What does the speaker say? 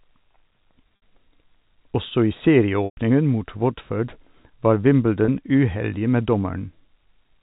Også i serieåpningen mot Watford var Wimbledon uheldige med dommeren.